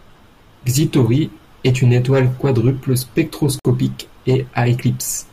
Xi Tauri est une étoile quadruple spectroscopique et à éclipses.